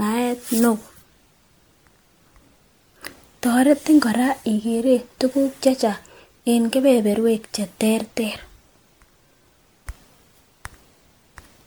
naet neo, toretin koraa igere tuguk chechang' eng' kepeperwek cheterter.